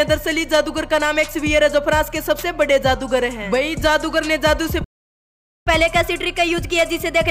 हैं दरअसल ये जादूगर का नाम वीर है जो फ्रांस के सबसे बड़े जादूगर हैं वही जादूगर ने जादू से पहले एक ऐसी ट्रिक का यूज किया जिसे देखने